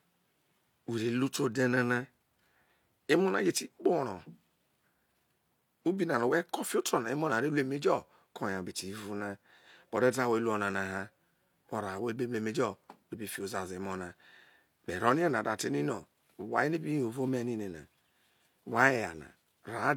who re lu te ode nana emo̱ na je ti kpo oro̱ ubi na no̱ who̱ ko̱ fiho oto̱ na emo̱ na re lu eme jo̱ ko̱ye a be te vu na wo̱ ta no̱ whe̱ lu o̱nana ha oraha who be lu emejo whe bi fiho̱ uzu azo emo̱ na. Me rono̱ that ino whai no̱ obi uvo ni ne̱ ne̱ nai whai eya na ro̱